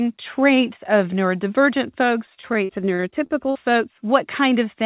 traits of neurodivergent folks, traits of neurotypical folks, what kind of